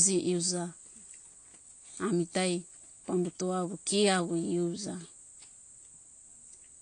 uji euja amita ai pambuto awo ke awo iuja